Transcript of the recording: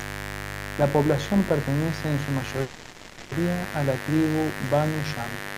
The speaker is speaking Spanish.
La población pertenece en su mayoría a la tribu Banu Yam.